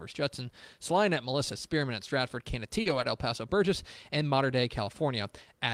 Judson, Celina at Melissa, Spearman at Stratford, Canutillo at El Paso Burgess, and Mater Dei California